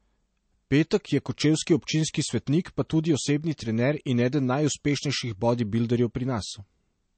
Petek je kočevski občinski svetnik pa tudi osebni trener in eden najuspešnejših bodibilderjev pri nas.